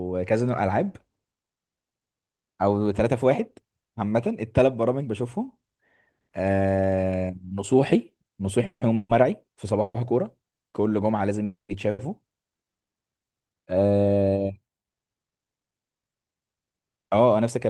او كازينو الالعاب او ثلاثة في واحد عامه الثلاث برامج بشوفهم آه نصوحي نصوحي ومرعي في صباح كوره كل جمعه لازم يتشافوا اه آه، نفس